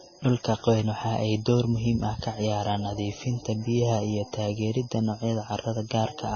Dhulka qoyan waxa ay door muhiim ah ka ciyaaraan nadiifinta biyaha iyo taageeridda noocyada carrada gaarka